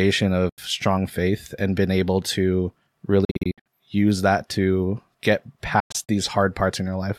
of strong faith and been able to really use that to get past these hard parts in your life?